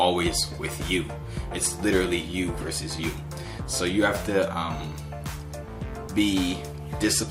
always with you. It's literally you versus you. So you have to um, be disciplined